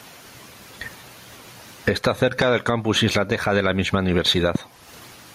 Está cerca del "Campus Isla Teja," de la misma Universidad.